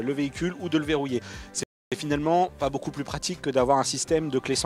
le véhicule ou de le verrouiller. C'est finalement pas beaucoup plus pratique que d'avoir un système de clé sans